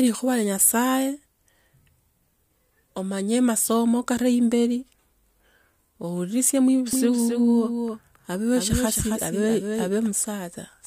likhuwa lya nyasaye, omanye masomo karee imbeli, uuliswe mubwili wuwo, abe we shikhasi abe abe omusacha